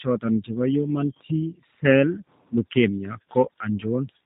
choton chebo human T cell leukemia ko achon?